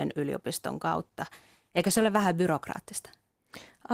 yliopiston kautta. Eikö se ole vähän byrokraattista?